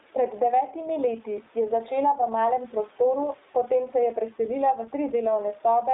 Pred devetimi leti je začela v malem prostoru, potem se je preselila v tri delovne sobe,